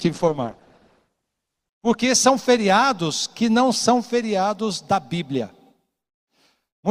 informar. Porque são feriados que não são feriados da Bíblia.